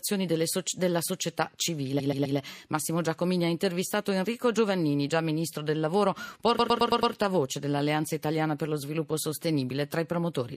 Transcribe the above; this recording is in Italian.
so- della società civile. Massimo Giacomini ha intervistato Enrico Giovannini, già ministro del lavoro, portavoce dell'Alleanza Italiana per lo Sviluppo Sostenibile, tra i promotori